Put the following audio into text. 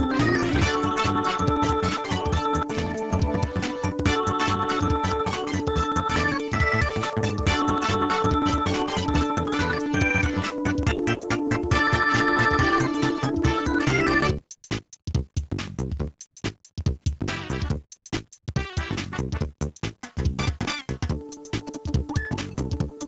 Thank you.